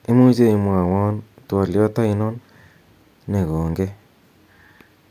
imuche imwowon twolyot ainon negonge